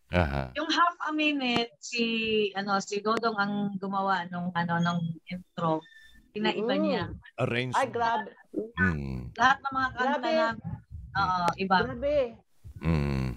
Aha. Yung half a minute si ano si Dodong ang gumawa nung ano nung intro. Pinaiba mm. niya. Arrange. Ay grabe. Mm. Lahat ng mga kanta Grabe. na uh, iba. Grabe. Mm